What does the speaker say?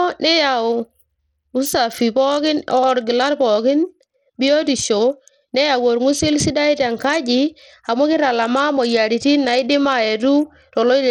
neyau usafi pookin orgilat pookin biotisho neyau orng'usil sidai tenkaji amu kitalamaa imoyiaritin naidim ayetu toloirerio